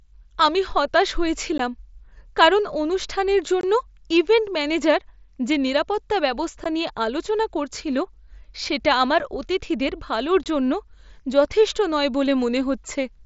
আমি হতাশ হয়েছিলাম কারণ অনুষ্ঠানের জন্য ইভেন্ট ম্যানেজার যে নিরাপত্তা ব্যবস্থা নিয়ে আলোচনা করেছিল সেটা আমার অতিথিদের ভালোর জন্য যথেষ্ট নয় বলে মনে হচ্ছে।